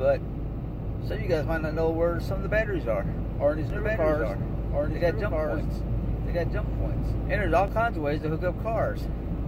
but some of you guys might not know where some of the batteries are. Or in these newer cars, they got jump points. And there's all kinds of ways to hook up cars